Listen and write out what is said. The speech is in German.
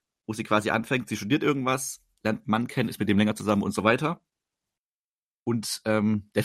wo sie quasi anfängt, sie studiert irgendwas, lernt Mann kennen, ist mit dem länger zusammen und so weiter. Und ähm, der